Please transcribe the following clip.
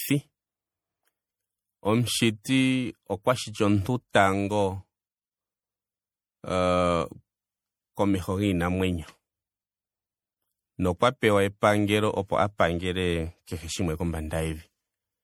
Omushiti okwa shiti omuntu tango mhh komeho giinamwenyo. Nokwa pewa epangelo opo a pangele kehe shiwme kombanda yevi.